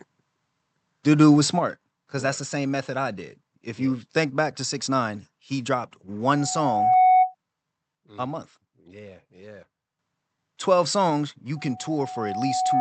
the dude was smart because that's the same method I did. If you think back to six nine, he dropped one song mm. a month. Yeah, yeah. Twelve songs, you can tour for at least two years.